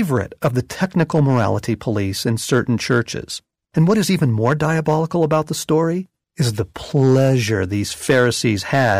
of the technical morality police in certain churches. And what is even more diabolical about the story is the pleasure these Pharisees had